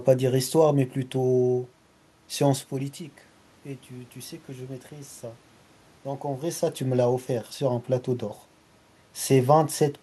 pas dire histoire, mais plutôt science politique. Et tu, tu sais que je maîtrise ça. Donc, en vrai, ça, tu me l'as offert sur un plateau d'or. C'est vingt-sept